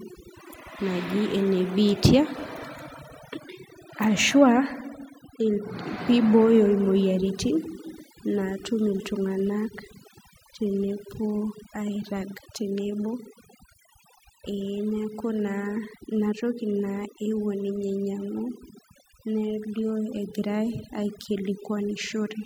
naji enebiitia ashu aa piboyo imoyiaritin natum iltunganak teneirag iltunganak tenebo ee neaku na inatoki naa ewuo ninye ainyangu nelio egirai aikilikwanishore.